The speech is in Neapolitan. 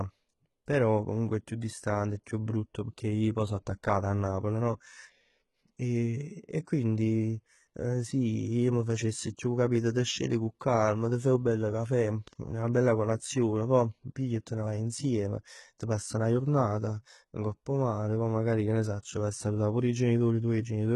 Però comunque è chiù distante, è chiù brutto, pecchè ij pò so attaccat a Napl no? E, e quindi si, ij m' facess chiù capit. T' scet cu calma, t' faje nu bell cafè, 'na bella colazione, pò pigl e te ne vaje insiem. T' pass 'na jurnat ngopp 'o mare, pò magari vaje a salutà pur 'e genitori suoj e 'e genitor